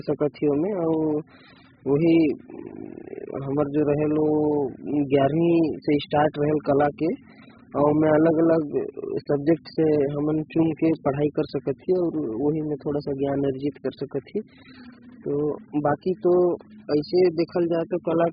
कर सकत